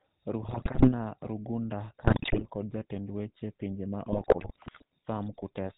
Ruhakana Rugunda kaachiel kod jatend weche pinje ma oko, Sam Kutesa,